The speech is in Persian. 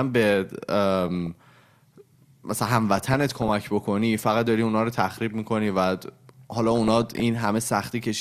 به مثلا هموطنت کمک بکنی فقط داری اونا رو تخریب میکنی و حالا اونا این همه سختی